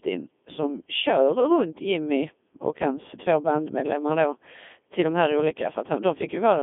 som kör runt Jimmy och hans två bandmedlemmar då till de här olika, för att han, de fick ju vara